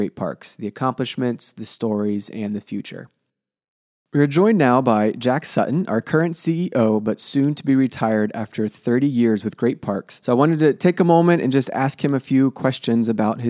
Great Parks, the accomplishments, the stories, and the future. We are joined now by Jack Sutton, our current CEO, but soon to be retired after 30 years with Great Parks. So I wanted to take a moment and just ask him a few questions about his